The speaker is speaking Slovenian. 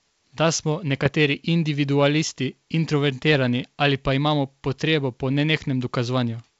Da smo nekateri individualisti, introvertirani ali pa imamo potrebo po nenehnem dokazovanju?